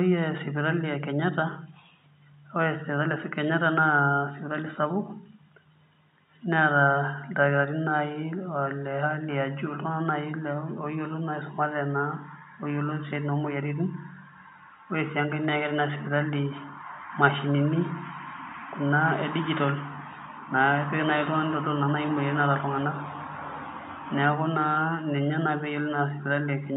ee sipitali e Kenyatta ore sipitali e Kenyatta naa sipitali sapuk neeta ildakitarini le hali iltung'anak naai oisumate ooyiolo isiaitin oomuoyiaritin ore sii enkae naa keeta ina sipitali imashinini kuna e digital naapiki naai iltung'anak nitodolu imoyiaritin naata iltung'anak neeku naa ninye naa pee eiyioloi sipitali e